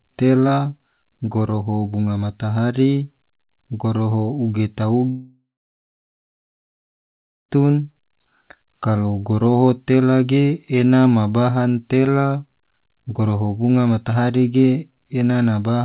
tela, goroho bungan matahari, goroho uge tauge, zaitun, kalo goroho tela ge ena na bahan tela. goroho bunga matahari ge ena na